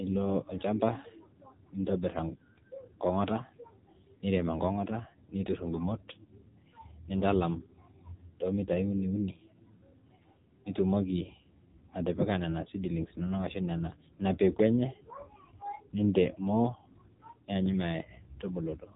nilo olchamba nintobirr enkong'ota nirem enkong'ota niturr ingumot nintalam toomitai uni uni nitumoki atipika nena seedlings inonok ashu ina peku enye nintemoo nianyu metubulutu.